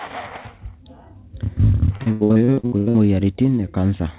aiboyo inkulie moyaritin ecanser.